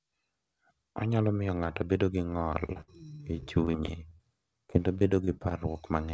Onyalo miyo ng’ato obed gi ng’ol e chuny kendo bedo gi parruok